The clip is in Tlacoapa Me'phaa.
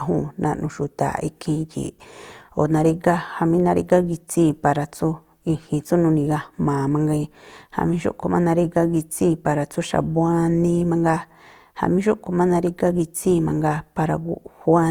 indxa̱ꞌjuu̱n, náa̱ꞌ nuxu̱da̱a̱ꞌ ikhii̱n yi̱i̱ꞌ. O̱ narígá, jamí narígá gitsíi̱n para tsú i̱ji̱n tsú nuni̱gajma̱a̱ mangiin. Jamí xúꞌkhui má narígá gitsíi̱n para tsú xa̱bu̱ wanii mangaa. Jamí xúꞌkhui̱ má narígá gitsíi̱n mangaa para gu̱ꞌjú